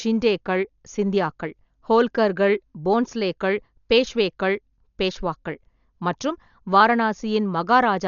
ஷிண்டேக்கள் (சிந்தியாக்கள்), ஹோல்கர்கள், போன்ஸ்லேக்கள், பேஷ்வேக்கள் (பேஷ்வாக்கள்) மற்றும் வாரணாசியின் மகாராஜாக்கள்